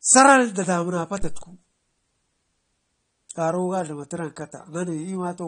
da damuna Patatku aroga da ilimaci rankata nane lmato